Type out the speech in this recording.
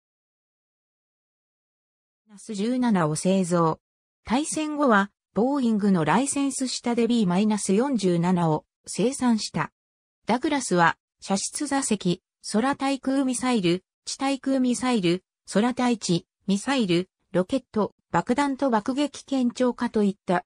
ガエアクラフトと共に B-17 を製造。対戦後はボーイングのライセンス下で B-47 を生産した。ダグラスは射出座席、空対空ミサイル、地対空ミサイル、空対地、ミサイル、ロケット、爆弾と爆撃検潮化といった